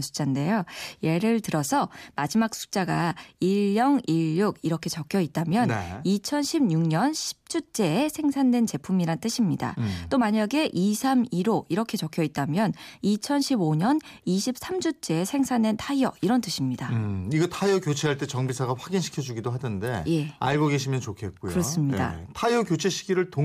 숫자인데요. 예를 들어서 마지막 숫자가 1016 이렇게 적혀 있다면 네. 2016년 10주째에 생산된 제품이란 뜻입니다. 음. 또 만약에 2315 이렇게 적혀 있다면 2015년 23주째에 생산된 타이어 이런 뜻입니다. 음, 이거 타이어 교체할 때 정비사가 확인시켜 주기도 하던데 예. 알고 계시면 좋겠고요. 그렇습니다. 예. 타이어 교체 시기를